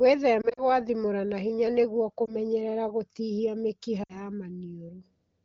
Wĩtheme gwathimũra na hinya nĩguo kũmenyerera gũtihia mĩkiha ya maniũru.